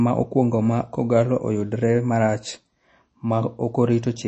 ma okuongoma Kogalo oyudore komarach ma okorito